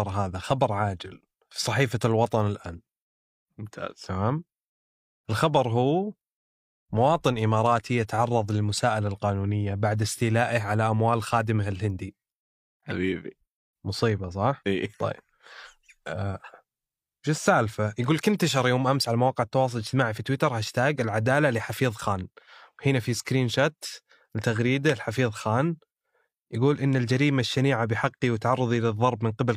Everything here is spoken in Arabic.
هذا خبر عاجل في صحيفة الوطن الآن ممتاز تمام الخبر هو مواطن إماراتي يتعرض للمساءلة القانونية بعد استيلائه على أموال خادمه الهندي حبيبي مصيبة صح؟ إيه طيب آه شو السالفة؟ يقول كنت انتشر يوم أمس على مواقع التواصل الاجتماعي في تويتر هاشتاج العدالة لحفيظ خان وهنا في سكرين شوت لتغريدة لحفيظ خان يقول إن الجريمة الشنيعة بحقي وتعرضي للضرب من قبل